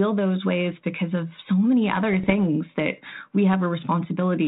those ways because of so many other things that we have a responsibility